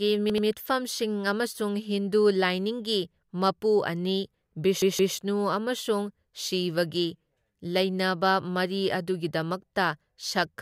ꯃꯤꯠꯐꯝꯁꯤꯡ ꯑꯃꯁꯨꯡ ꯍꯤꯟꯗꯨ ꯂꯥꯏꯅꯤꯡꯒꯤ ꯃꯄꯨ ꯑꯅꯤ, ꯕꯤꯁꯅꯨ ꯑꯃꯁꯨꯡ ꯁꯤꯕꯒꯤ ꯂꯩꯅꯕ ꯃꯔꯤ ꯑꯗꯨꯒꯤꯗꯃꯛꯇ ꯁꯛ